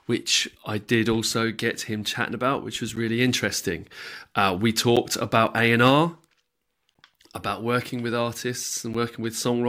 which I did also get him chatting about, which was really interesting. Uh, we talked about A and R, about working with artists and working with